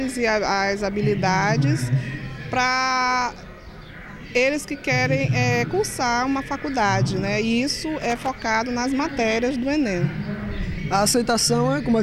e a, as habilidades para eles que querem é, cursar uma faculdade, né? E isso é focado nas matérias do Enem. A aceitação é, como a